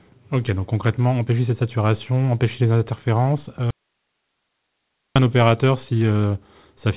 Ok, donc concrètement, empêcher cette saturation, empêcher les interférences. Euh, un opérateur si euh, sa